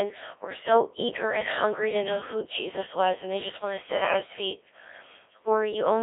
were so eager and hungry to know who Jesus was and they just want to sit at his feet? Or are you only